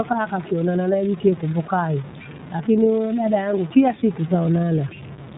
kaka nkionana nae wiki yekuvukae lakini uyo dada yangu kiya siku taonana.